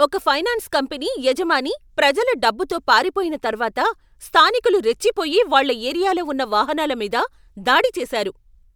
ఒక finance company యజమాని ప్రజల డబ్బుతో పారిపోయిన తర్వాత స్థానికులు రెచ్చిపోయి వాళ్ళ ఏరియాలో ఉన్న వాహనాల మీద దాడి చేశారు.